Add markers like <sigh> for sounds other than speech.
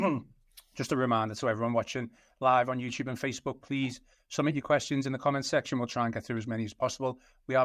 um, <clears throat> Just a reminder to everyone watching live on YouTube and Facebook, please submit your questions in the comments section. We'll try and get through as many as possible. We have